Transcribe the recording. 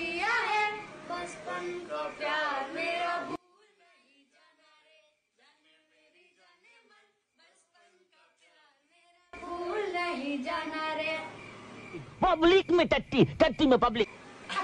किया है बचपन का प्यार मेरा भूल नहीं जाना रे जाने मेरी जाने मन बचपन का प्यार मेरा भूल नहीं जाना रे पब्लिक में टट्टी टट्टी में पब्लिक